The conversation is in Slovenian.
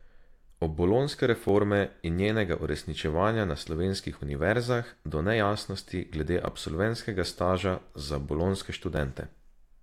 Od bolonjske reforme in njenega uresničevanja na slovenskih univerzah, do nejasnosti glede absolventskega staža za bolonjske študente.